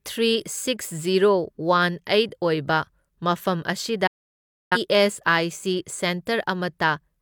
three six zero one eight ꯑꯣꯏꯕ ꯃꯐꯝ ꯑꯁꯤꯗ ꯑꯦꯁ ꯑꯥꯏ ꯁꯤ ꯁꯦꯟꯇꯔ ꯑꯃꯇ